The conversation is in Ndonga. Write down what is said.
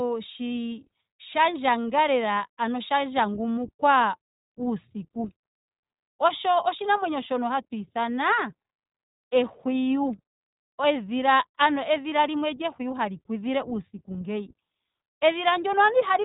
sha ndjanga lela ano shandjangumukwa uusiku osho oshinamwenyo shono hatu ithana ehwiyu. Edhila. ano edhila limwe lyehwiyu hali kudhila uusiku ngeyi. Edhila ndyoka anuwa ihali